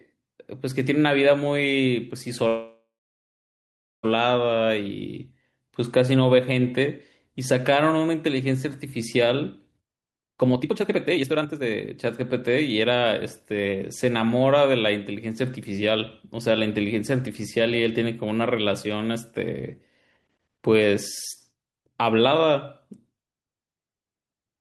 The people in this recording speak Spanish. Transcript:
pues que tiene una vida muy pues isolada y pues casi no ve gente y sacaron una inteligencia artificial como tipo ChatGPT, y esto era antes de ChatGPT, y era, este, se enamora de la inteligencia artificial, o sea, la inteligencia artificial y él tiene como una relación, este, pues, hablada,